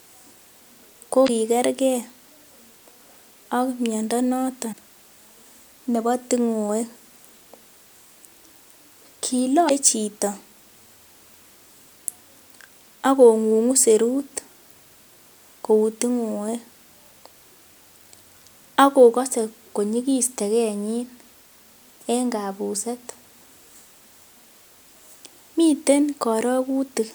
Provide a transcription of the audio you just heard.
kokikerke ak miando noton nebo ting'oek ,kilole chito akong'ung;u serut kou ting'oek, akokose konyikis tekenyin en kabuset, miten karokutik